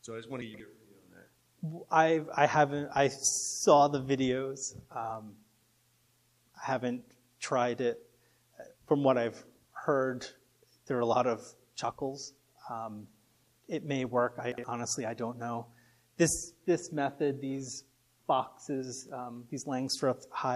So I just want to get your opinion on that. I I haven't. I saw the videos. Um, I haven't tried it. From what I've heard, there are a lot of chuckles. Um, it may work. I honestly, I don't know. This this method, these boxes, um, these Langstroth hives